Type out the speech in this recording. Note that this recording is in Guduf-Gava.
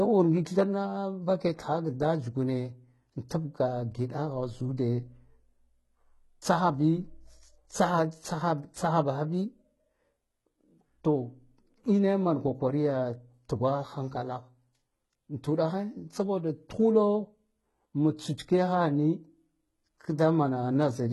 dawar ngir tharna vake thahak da tsgune tabka giɗaha zude tsaha bi tsaha tsaha tsaha bda bi to ine man kokoriye tugwa hauka laha anta uɗahe saboda tuhalo mut chuchke ha ni kdamani nazari